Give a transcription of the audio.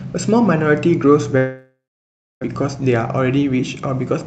A small minority grows because they are already rich or because